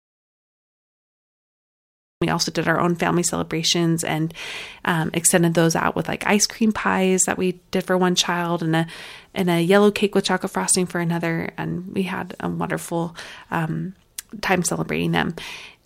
we also did our own family celebrations and um, extended those out with like ice cream pies that we did for one child and a and a yellow cake with chocolate frosting for another. And we had a wonderful um, time celebrating them.